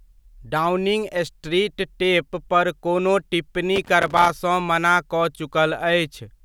Downing Street tape पर कोनो टिप्पणी करबा सँ मना कऽ चुकल अछि।